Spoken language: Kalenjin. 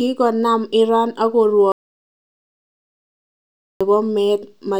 Kikonaam Iran ak korwokyi bo meet